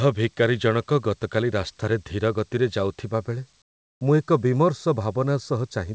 ଭିକାରୀ ଜଣକ ଗତକାଲି ରାସ୍ତାରେ ଧୀର ଗତିରେ ଯାଉଥିବାବେଳେ ମୁଁ ଏକ ବିମର୍ଷ ଭାବନା ସହ ଚାହିଁଥିଲି।